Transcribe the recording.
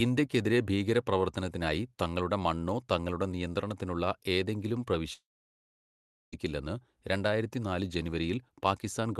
ഇന്ത്യയ്ക്കെതിരെ ഭീകരപ്രവർത്തനത്തിനായി തങ്ങളുടെ മണ്ണോ, തങ്ങളുടെ നിയന്ത്രണത്തിലുള്ള ഏതെങ്കിലും പ്രവിശ്യയോ അനുവദിക്കില്ലെന്ന് രണ്ടായിരത്തിനാല് ജനുവരിയിൽ പാകിസ്ഥാൻ